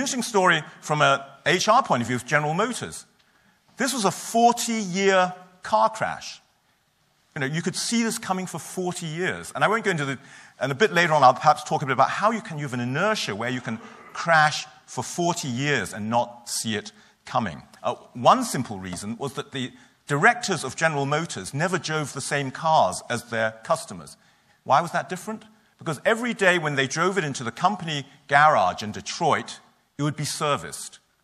interesting story from an HR point of view is General Motors. This was a 40 year car crash. You know, you could see this coming for 40 years. And I won't go into the, and a bit later on, I'll perhaps talk a bit about how you can, you have an inertia where you can crash for 40 years and not see it coming. Uh, one simple reason was that the directors of General Motors never drove the same cars as their customers. Why was that different? because every day when they drove it into the company garage in Detroit, it would be serviced.